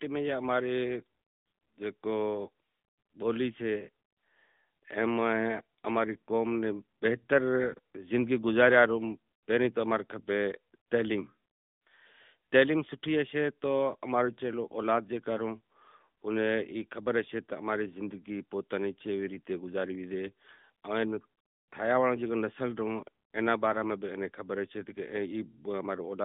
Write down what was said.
میں اماں ری جکو بولی سے اماں نیں بہتر زندگی گزاریا ہاروں پہریاں تو کھپے تعلیم، تعلیم جے سوٹھی اہے تو اماں رو اولاد اہناں ای خبر ہوشے کہ اماں ری زندگی کیوی ریت گزاری پوتاں نیں زندگی کیوی ریت گزاری آن تھینڑ واڑو زکو نسل سے اینا باراں میں بھی خبر ہوشے کہ اماں نا موٹا